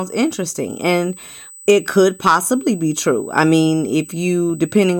interesting. And it could possibly be true. I mean, if you, depending